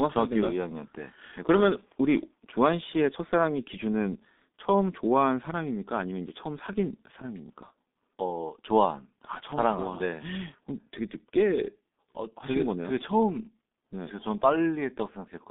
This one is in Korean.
중학생 중학교 2학년 때. 했고요. 그러면 우리 주한 씨의 첫사랑의 기준은 처음 좋아한 사람입니까? 아니면 이제 처음 사귄 사람입니까? 어, 좋아한. 아, 처음 사랑한데. 되게 늦게 어, 하신 거네요. 되게 처음 네. 제가 전 빨리 했다고